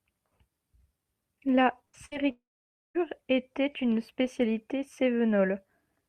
La sériciculture était une spécialité Cévenole.